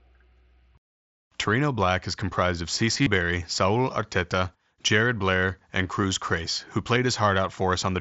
Torino Black is comprised of Cece Berry, Saul Arteta, Jared Blair, and Cruz Crace, who played his heart out for us on the